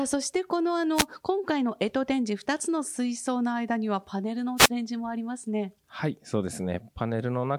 あ、そしてこのあの、今回のえと展示、2つの水槽の間にはパネルの展示もありますね。はい、そうですね。パネルの中